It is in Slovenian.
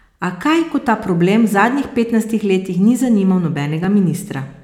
A kaj, ko ta problem v zadnjih petnajstih letih ni zanimal nobenega ministra.